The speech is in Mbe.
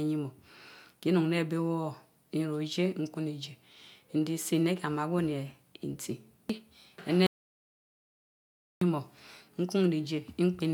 ayimó, hin ruun neébé woor, nru ijeenkun vise, nji se ineke amaa gwi ónevanti. Ené, ayimo nkun ride, npine